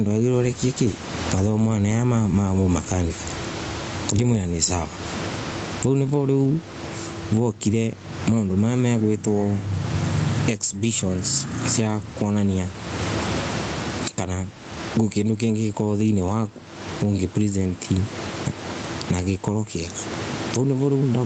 mathomo moma ma makanika matikwagirire ngimwira ni sawa vau nivo vaukire maundu mama ma exhibition aa kwonani kana kwi kindu ukaragwa nakio unga present na gikurwe kuga vau niko